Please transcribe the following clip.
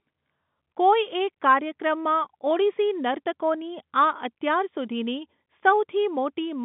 કોઈ એક કાર્યક્રમમાં ઓડિસી નર્તકોની આ અત્યાર સુધીની સૌથી મોટી